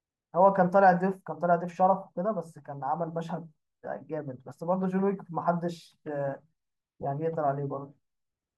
هو كان طالع ضيف كان طالع ضيف شرف وكده بس كان عمل مشهد آه، جامد بس برضه جون ويك محدش آه، يعني يقدر عليه برضه